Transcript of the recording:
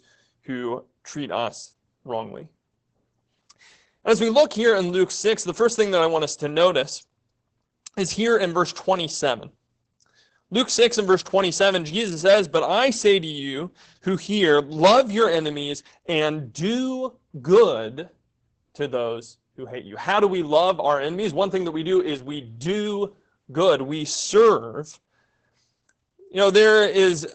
who treat us wrongly. And as we look here in Luke 6, the first thing that I want us to notice is here in verse 27. Luke 6 and verse 27, Jesus says, But I say to you who hear, love your enemies and do good to those who hate you. How do we love our enemies? One thing that we do is we do good, we serve. You know, there is